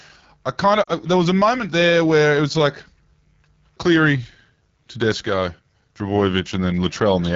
I kind of uh, there was a moment there where it was like Cleary, Tedesco, Trbojevic, and then Latrell on the